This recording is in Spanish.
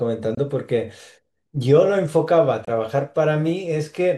comentando porque... Yo lo enfocaba a trabajar para mí, es que